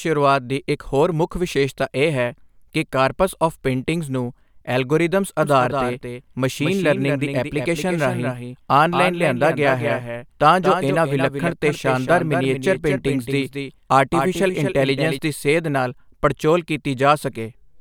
ਸ਼ੁਰੂਆਤ ਦੀ ਇਕ ਹੋਰ ਮੁੱਖ ਵਿਸ਼ੇਸਤਾ ਇਹ ਹੈ ਕਿ ਕਾਰਪਸ ਆਫ ਪੇਟਿੰਗਜ਼ ਨੂੰ ਐਲਗੋਰਿਧਮਜ਼ ਅਧਾਰ ਤੇ ਮਸ਼ੀਨ ਲਰਨਿੰਗ ਦੀ ਐਪਲੀਕੇਸ਼ਨ ਰਾਹੀਂ ਆਨ ਲਾਈਨ ਲਿਆਂਦਾ ਗਿਆ ਹੈ ਤਾਂ ਜੋ ਇਹਨਾ ਵਿਲੱਖਣ ਤੇ ਸ਼ਾਨਦਾਰ ਮਿਨੀਏਚਰ ਪੇਟਿੰਗਜ਼ ਦੀ ਆਰਟੀਫੀਸ਼ਿਅਲ ਇੰਟੈਲੀਜੈਂਸ ਦੀ ਸੇਧ ਨਾਲ ਪੜਚੋਲ ਕੀਤੀ ਜਾ ਸਕੇ।